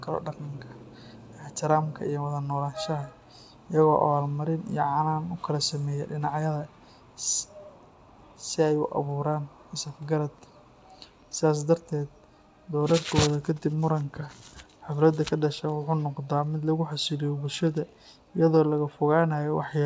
karo dhaqanka, ixtiraamka iyo wada noolaanshaha, iyagoo abaalmarin iyo canaan u kala sameeya dhinacyada si ay u abuuraan is-afgarad. Sidaas darteed, doorarkooda kadib muranka xaflada ka dhasha wuxuu noqdaa mid lagu xasiliyo bulshada iyadoo laga fogaanayo